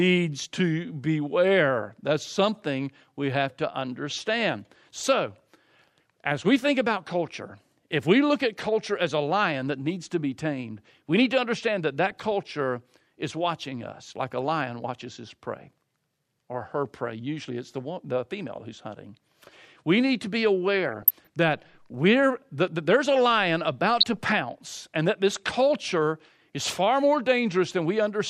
needs to beware. That's something we have to understand. So, as we think about culture, if we look at culture as a lion that needs to be tamed, we need to understand that that culture is watching us like a lion watches his prey or her prey. Usually it's the, one, the female who's hunting we need to be aware that we're, that, that there's a lion about to pounce and that this culture is far more dangerous than we